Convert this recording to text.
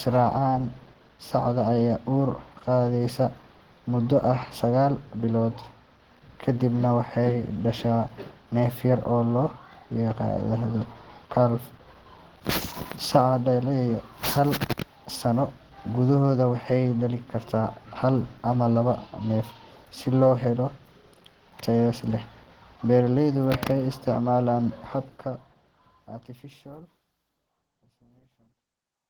raacaan, sacda ayaa uur qaadaysa muddo ah sagaal bilood ka dibna waxay dhashaa neef yar oo la yiraahdo calf. Saca dhalaysa hal sano gudahood waxay dhalin kartaa hal ama laba neef. Si loo helo lo’ tayo leh, beeraleydu waxay isticmaalaan habka artificial insemination